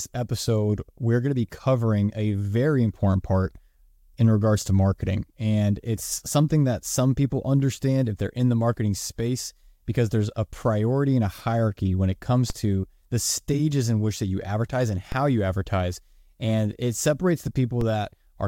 episode, we're going to be covering a very important part in regards to marketing. And it's something that some people understand if they're in the marketing space because there's a priority and a hierarchy when it comes to the stages in which that you advertise and how you advertise. And it separates the people that are